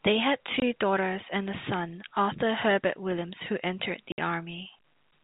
They had two daughters and a son, Arthur Herbert Williams, who entered the army.